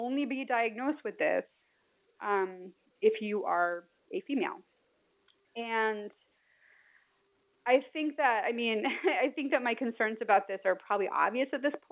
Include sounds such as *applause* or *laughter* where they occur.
only be diagnosed with this um, if you are a female. And I think that, I mean, *laughs* I think that my concerns about this are probably obvious at this